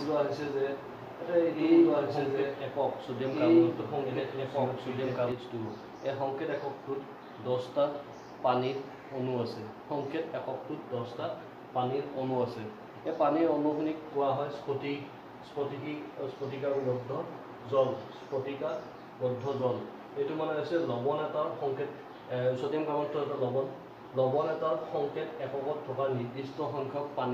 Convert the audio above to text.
এতিয়া এইটো বুজোৱা হৈছে যে এই যিটো সংকেত একক চডিয়াম কাৰ্বনেটৰ N A two C O three ten H two O এই সংকেত এককটোত দহটা পানীৰ অণু আছে সংকেত এককটোত দহটা পানীৰ অণু আছে এই পানীৰ অনুভূমিক কোৱা হয় স্ফটি স্ফটিকি স্ফটিকাবদ্ধ জল স্ফটিকা স্ফটিকাবদ্ধ জল এইটো মানে হৈছে লৱণ এটাৰ সংকেত চতিম কামত এটা লৱণ লৱণ এটাৰ সংকেত এককত থকা নিৰ্দিষ্ট সংখ্যক পানীত